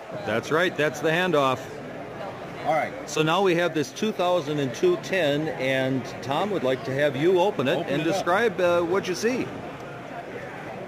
That's right. That's the handoff. All right. So now we have this 2002 10, and Thom would like to have you open it open and it describe uh, what you see.